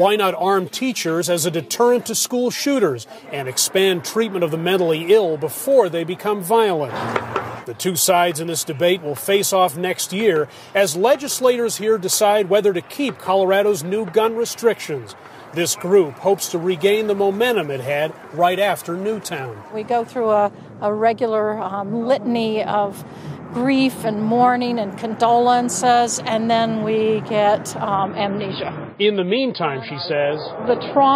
why not arm teachers as a deterrent to school shooters and expand treatment of the mentally ill before they become violent? The two sides in this debate will face off next year as legislators here decide whether to keep Colorado's new gun restrictions. This group hopes to regain the momentum it had right after Newtown. We go through a, a regular um, litany of grief and mourning and condolences, and then we get um, amnesia. In the meantime, she says, the trauma